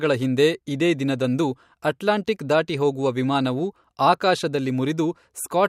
ಹಿಂದೆ ಇದೇ ದಿನದಂದು, ಅಟ್ಲಾಂಟಿಕ್ ದಾಟಿಹೋಗುವ ವಿಮಾನವು ಆಕಾಶದಲ್ಲಿ ಮುರಿದು ಸ್ಕಾಟಿಷ್